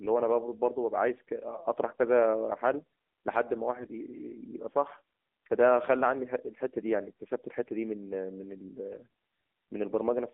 اللي هو انا برضه برضه ببقى عايز ك- اطرح كذا حل لحد ما واحد ي- ي- يبقى صح فده خلى عني الح- الحتة دي يعني اكتسبت الحتة دي من من من البرمجه نفسها